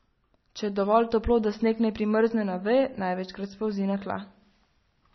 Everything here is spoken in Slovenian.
Če je dovolj toplo, da sneg ne primrzne na veje, največkrat spolzi na tla.